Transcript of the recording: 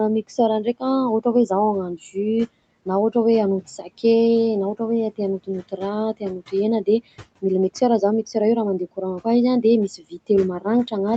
mixeur ndraika: ohatra hoe zaho hagnano na ohatra hoe hanoto sakay na ohatra hoe te hanotonoto raha, te hanoto hena de mila mixeur zany. Mixeur io raha mandeha courant-gna koa izy a de misy vy telo maragnitra